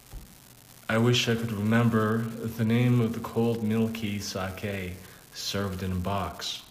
I wish I could remember the name of the cold milky saké served in a box.